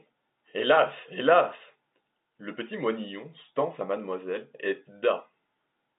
: «Hélas ! Hélas !…» Le petit moinillon, stances à Mademoiselle est d'A.